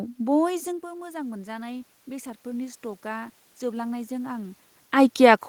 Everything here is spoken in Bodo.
बयजोंबो मोजां मोनजानाय बेसादफोरनि स्ट'कआ जोबलांनायजों आं आइकियाखौ